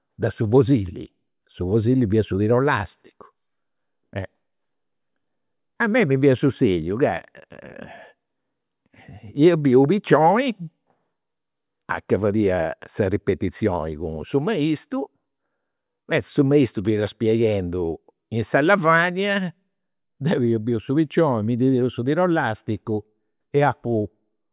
de su fosili, su fosili fiat su tiru elasticu. A mei mi fiat sussediu ca ia biu u' picioni, a ca fadia sa ripetizioni cun su, mentris su maistu fiat spieghendu in sa lavagna, deu ia biu su picioni, mi ndi tiru su tiru elasticu e apu